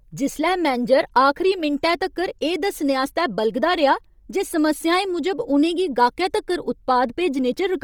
जिसलै मैनेजर ने आखरी मिंटै तक्कर एह् दस्सने आस्तै बलगदा रेहा जे समस्याएं मूजब उ'नें गी गाह्कै तक्कर उत्पाद भेजने च